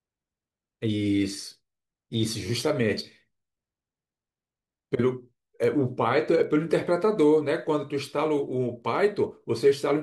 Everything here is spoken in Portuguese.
E Isso, isso justamente. Pelo, é, o Python é pelo interpretador, né? Quando tu instala o, o Python, você instala o